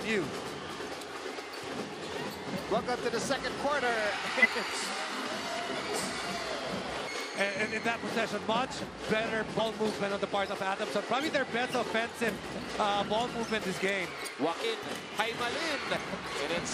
NU. Welcome to the second quarter. and, in that possession, much better ball movement on the part of So Probably their best offensive uh, ball movement this game. Joaquin Jaymalin. And then